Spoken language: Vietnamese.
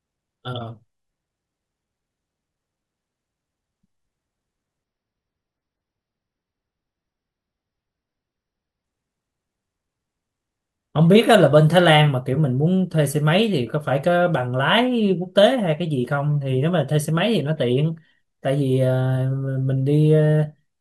không biết á, là bên Thái Lan mà kiểu mình muốn thuê xe máy thì có phải có bằng lái quốc tế hay cái gì không thì nếu mà thuê xe máy thì nó tiện tại vì ờ, mình đi ờ,